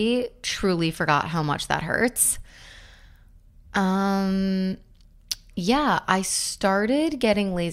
truly forgot how much that hurts. Um yeah, I started getting laser